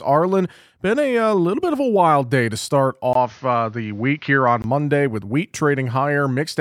Arlan, been a, a uh, little bit of a wild day to start off uh, the week here on Monday with wheat trading higher, mixed